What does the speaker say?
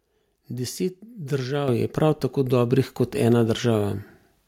Deset držav je prav tako dobrih kot ena država.